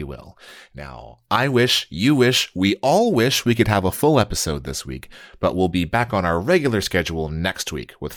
will. Now, I wish, you wish, we all wish we could have a full episode this week, but we'll be back on our regular schedule next week with